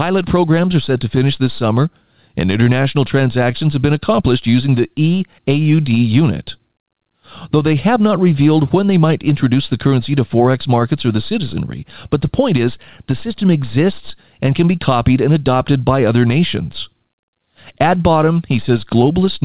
pilot programs are set to finish this summer, and international transactions have been accomplished using the EAUD unit though they have not revealed when they might introduce the currency to forex markets or the citizenry. But the point is, the system exists and can be copied and adopted by other nations. At bottom, he says globalists